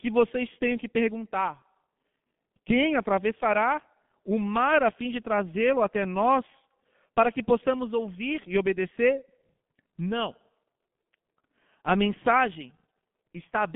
que vocês tenham que perguntar: quem atravessará o mar a fim de trazê-lo até nós, para que possamos ouvir e obedecer? Não. A mensagem está